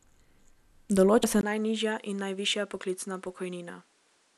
Določa se najnižja in najvišja poklicna pokojnina.